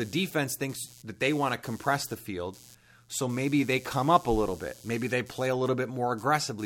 defense thinks that they want to compress the field. So maybe they come up a little bit. Maybe they play a little bit more aggressively.